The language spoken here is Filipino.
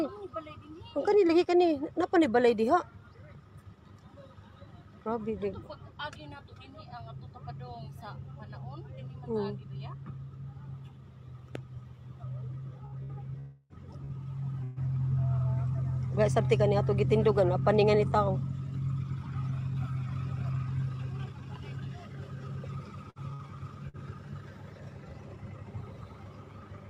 Ang kani lagi kani napa ni balay diha. Grabe din. Agi na to kini ang ato sa panaon dinhi mm. matagi diya. Guys, sabti kani ato gitindugan paningan ni tao.